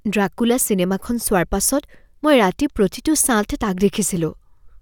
Dracula চিনেমাখন চোৱাৰ পাছত মই ৰাতি প্ৰতিটো ছাঁতে তাক দেখিছিলোঁ